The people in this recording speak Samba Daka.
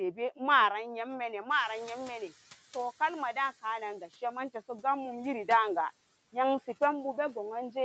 maran marana to kal madankaran shemanteso gamu yerimun dan ga yanshi penan guji